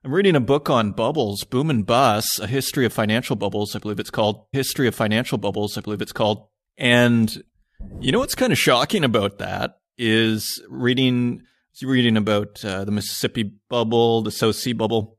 I'm reading a book on bubbles, Boom and Bust, A History of Financial Bubbles, I believe it's called. And you know what's kind of shocking about that is reading reading about uh, the Mississippi bubble, the Sea bubble.